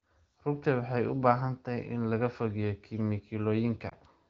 Rugta waxay u baahan tahay in laga fogeeyo kiimikooyinka.